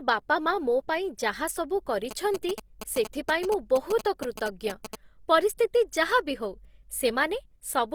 ବାପାମାଆ ମୋ' ପାଇଁ ଯାହାସବୁ କରିଛନ୍ତି ସେଥିପାଇଁ ମୁଁ ବହୁତ କୃତଜ୍ଞ । ପରିସ୍ଥିତି ଯାହା ବି ହଉ, ସେମାନେ